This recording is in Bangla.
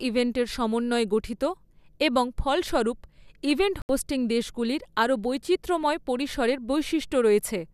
ইভেন্টের সমন্বয়ে গঠিত এবং ফলস্বরূপ, ইভেন্ট হোস্টিং দেশগুলির আরও বৈচিত্র্যময় পরিসরের বৈশিষ্ট্য রয়েছে